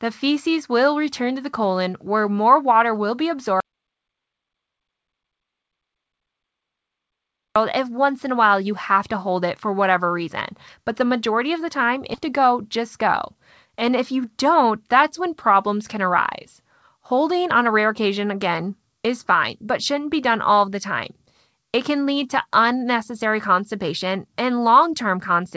the feces will return to the colon where more water will be absorbed world if once in a while you have to hold it for whatever reason. But the majority of the time, if to go, just go. And if you don't, that's when problems can arise. Holding on a rare occasion, again, is fine, but shouldn't be done all the time. It can lead to unnecessary constipation and long term constipation